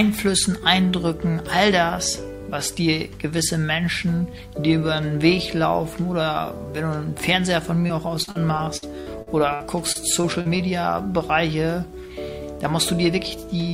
Einflüssen, Eindrücken, all das, was dir gewisse Menschen, die über den Weg laufen oder wenn du einen Fernseher von mir auch aus anmachst oder guckst Social Media Bereiche, da musst du dir wirklich die